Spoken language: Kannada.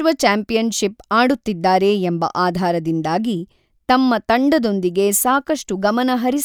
ಚಾಂಪಿಯನ್‌ಶಿಪ್ ಆಡುತ್ತಿದ್ದಾರೆ ಎಂಬ ಆಧಾರದಿಂದಾಗಿ ತಮ್ಮ ತಂಡದೊಂದಿಗೆ ಸಾಕಷ್ಟು ಗಮನ